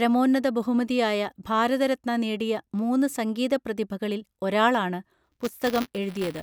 പരമോന്നത ബഹുമതിയായ ഭാരതരത്ന നേടിയ മൂന്ന് സംഗീത പ്രതിഭകളിൽ ഒരാളാണ് പുസ്തകം എഴുതിയത്